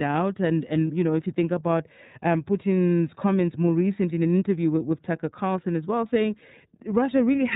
out. And, and, you know, if you think about um, Putin's comments more recently in an interview with, with Tucker Carlson as well, saying Russia really